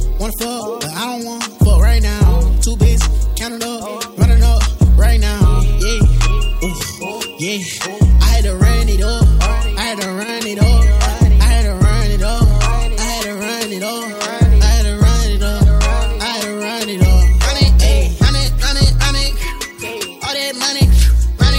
wanna fuck, but I don't wanna fuck right now. Two bits, count it up.